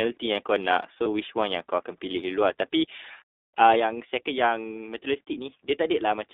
personality yang kau nak so which one yang kau akan pilih di luar tapi uh, yang second yang materialistic ni dia tak ada lah